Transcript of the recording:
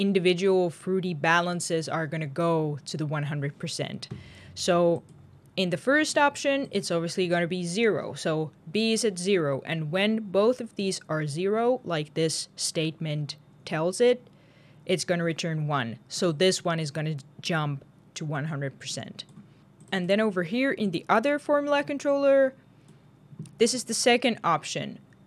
individual fruity balances are going to go to the 100%. So in the first option, it's obviously going to be 0. So B is at 0. And when both of these are 0, like this statement tells it, it's going to return 1. So this one is going to jump to 100%. And then over here in the other formula controller, this is the second option.